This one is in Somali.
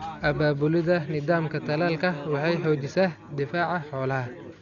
Abaabulida nidaamka talaalka waxay xoojisaa difaaca xoolaha.